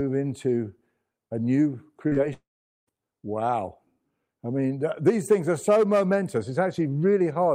into a new creation. Wow. I mean, th- these things are so momentous, it's actually really hard